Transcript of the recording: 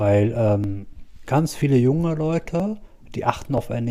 Weil ähm, ganz viele junge Leute, die achten auf